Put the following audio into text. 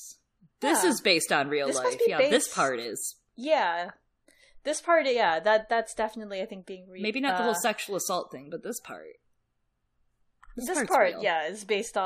this yeah. is based on real this life. yeah, based... this part is. Yeah, this part, yeah, that that's definitely I think being re- maybe not uh, the whole uh, sexual assault thing, but this part. This, this part, real. yeah, is based